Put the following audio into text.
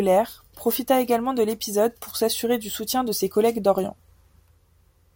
Cérulaire profita également de l’épisode pour s’assurer du soutien de ses collègues d’Orient.